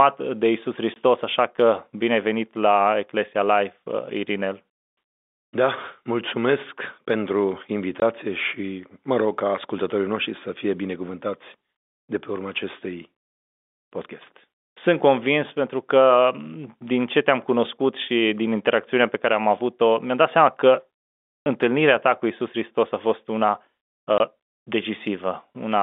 de Isus Hristos, așa că bine ai venit la Eclesia Life, uh, Irinel. Da, mulțumesc pentru invitație și mă rog ca ascultătorii noștri să fie binecuvântați de pe urma acestui podcast. Sunt convins pentru că din ce te-am cunoscut și din interacțiunea pe care am avut-o, mi-am dat seama că întâlnirea ta cu Isus Hristos a fost una uh, decisivă, una